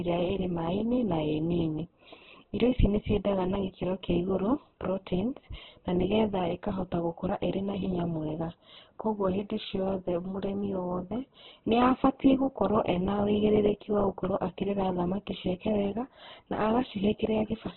ĩrĩa ĩ maĩ-inĩ na hindĩ ĩrĩa ĩ-nini. Irio ici ni ciendaga na gĩkĩro kĩa igũrũ proteins na gĩkĩro kĩa igũrũ, nĩgetha ikahota gũkũra ĩna hinya mwega. Koguo hĩndĩ ciothe, mũrĩmi wothe nĩ abatiĩ gũkorwo ena ũigĩrĩrĩkĩ wa gũkorwo akĩrera thamakĩ ciake wega. Na agacihe kĩrĩa